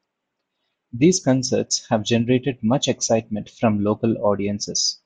These concerts have generated much excitement from local audiences.